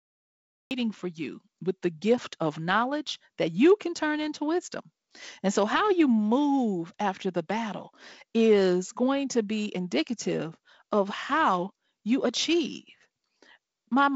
lesson waiting for you with the gift of knowledge that you can turn into wisdom. And so, how you move after the battle is going to be indicative of how you achieve. My